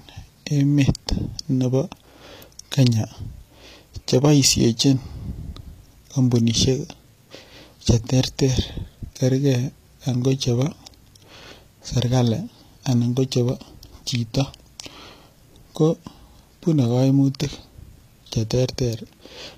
emet nebo Kenya cheboishechin kampunishek cheterter kerikei angochebo serikali anan ko chebo chito ko bunei kaimutik cheterter